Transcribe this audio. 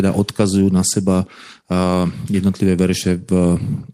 teda odkazujú na seba uh, jednotlivé verše v, uh,